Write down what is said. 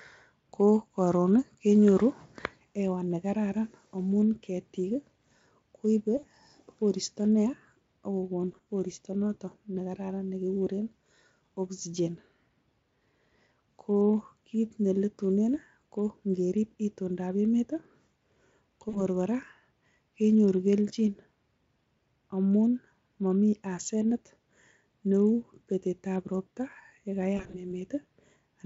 ko koorn kenyoru hewa nekararanamun ketik koibe koristo neya ak kogonun koristo noton nekararan nekikuren oxygen ko kiit ne letunen kongerib itondab emet ko kor kora kenyoru kelchin amun momi hasanet neu betet ab ropta ye kayam emet.